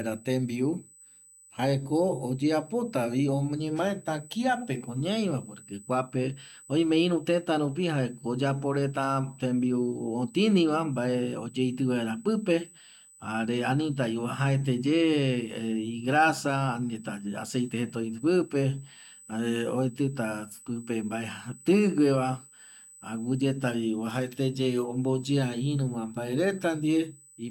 vaera tembiu jaeko oyeapotavi oñevaeta kiapeko ñaiva porque kuape oime iru teta rupi jaeko oyapo reta tembiu otiniva mbae oyeiti vaera pupe jaera amitavi uajaeteye igarasa jare aceite uajaete oiti pupe jare mbaeti ti oi pupe agueyitavi omboyea iruva mbae reta ndie